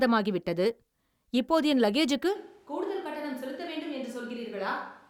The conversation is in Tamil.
தாமதமாகிவிட்டது, இப்போது என் லக்கேஜுக்கு கூடுதல் கட்டணம் செலுத்த வேண்டும் என்று சொல்கிறீர்களா?